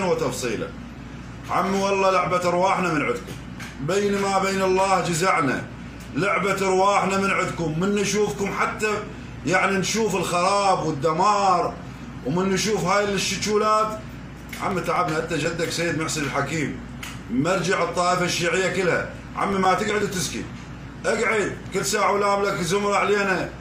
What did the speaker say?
وتفصيلا عم والله لعبه ارواحنا من عندكم بينما بين الله جزعنا لعبه ارواحنا من عندكم من نشوفكم حتى يعني نشوف الخراب والدمار ومن نشوف هاي الشتولات عم تعبنا انت جدك سيد محسن الحكيم مرجع الطائفه الشيعيه كلها عمي ما تقعد وتسكت اقعد كل ساعه ولام لك زمر علينا